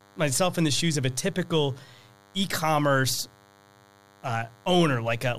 myself in the shoes of a typical e-commerce uh, owner, like a